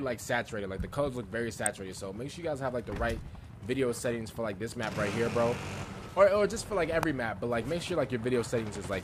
like saturated. Like the colors look very saturated. So make sure you guys have like the right video settings for like this map right here, bro, or or just for like every map. But like make sure like your video settings is like